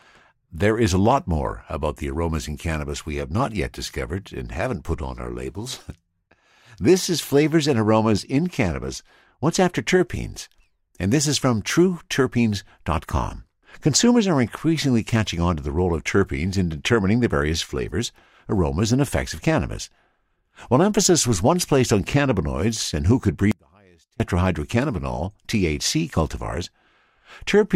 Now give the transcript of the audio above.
there is a lot more about the aromas in cannabis we have not yet discovered and haven't put on our labels. this is Flavors and Aromas in Cannabis What's After Terpenes? And this is from TrueTerpenes.com. Consumers are increasingly catching on to the role of terpenes in determining the various flavors, aromas, and effects of cannabis. While emphasis was once placed on cannabinoids and who could breed tetrahydrocannabinol THC cultivars, terpenes